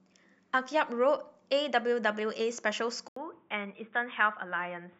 Akyab Road A W W A Special School and Eastern Health Alliance